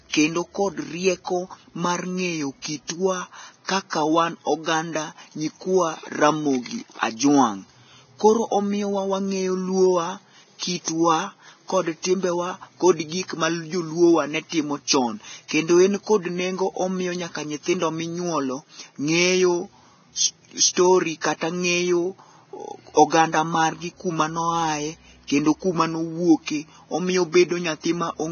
kendo kod rieko mar ng'eyo kitw kaka wan oganda nyikwa ramogi ajwang' . Koro omiyowa wang'eyo luowa, kitwa kod timbewa kod gik ma joluo wa netimo chon, kendo en kod nengo omiyo nyaka nyithindo minyuolo ng'eyo story kata ng'eyo oganda margi kuma noaye, kendo kuma nowuoke, omiyo obedo nyathi ma ong'eyo.